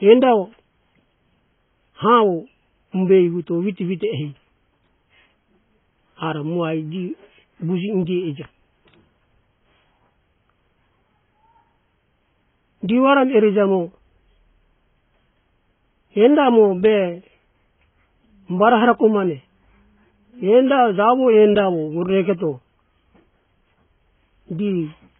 enda oh hawo umbe iwuto witi witi hei aramoai gi buji ingi eija giuwara erijamo endamo be umbara ara komane enda jawo enda wo worere keto gi